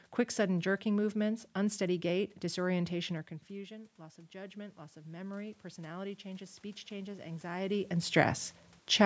quick sudden jerking movements, unsteady gait, disorientation or confusion, loss of judgment, loss of memory, personality changes, speech changes, anxiety, and stress.